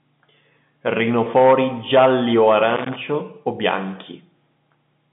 Rinofori giallio-arancio o bianchi.